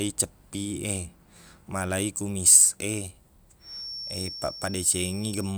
ceppi e malai kumis e pappadecengeng i